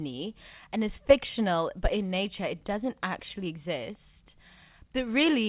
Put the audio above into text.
Disney and is fictional, but in nature, it doesn't actually exist. But really,